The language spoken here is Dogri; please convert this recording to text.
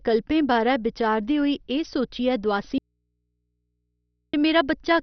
विकल्पें बारै बिचारदे होई एह् सोचियै दुआसी जे मेरा बच्चा